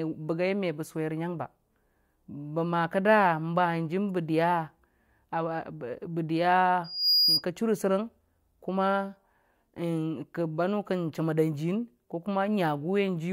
bagi mebə suwere ngang ba bə ma kida ban hanjun bə diya ngənka chu sir rəgən mn banu kən chəmər dan jiyən kokʊma ngabuwiya jiyʊ